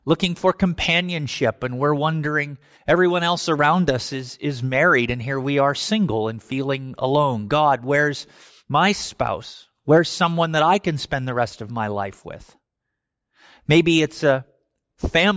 looking for companionship and we're wondering everyone else around us is is married and here we are single and feeling alone. God, where's my spouse? Where's someone that I can spend the rest of my life with? Maybe it's a family